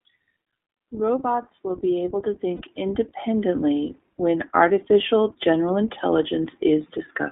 Robots will be able to think independently when Artificial General Intelligence is discovered.